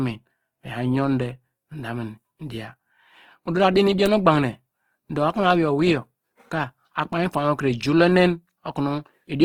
miovom amin miyom de mida mi diya udi idiom nu ugbany ke do okonu awei owei yor akpei ifainy wor kre ijislohine idiom